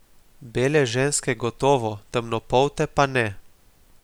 Bele ženske gotovo, temnopolte pa ne.